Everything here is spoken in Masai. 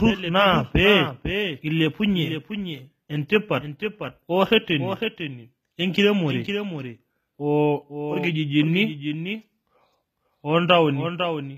ele turur naa pee ilepunyie entipat oo reteni enkiremore oo orkijijini oo ntaonini.